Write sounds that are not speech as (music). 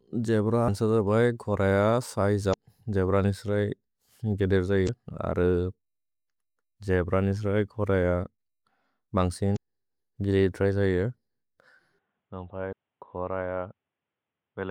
घेब्र difference अध भै। घोर अ सिजे ओउत् घेब्र निस्रै घेदेर् जैय अर्। (hesitation) घेब्र निस्रै घोर अ (hesitation) बन्सिन् घेज् जैय न भै। घोर अ (hesitation) बेले